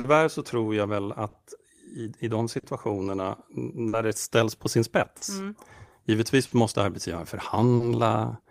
tyvärr så tror jag väl att i, i de situationerna när det ställs på sin spets, mm. givetvis måste arbetsgivaren förhandla,